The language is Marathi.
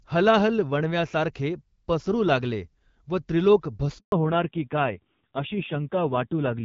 हलाहल वणव्यासारखे पसरूं लागले व त्रिलोक भस्म होणार की काय, अशी शंका वाटू लागली.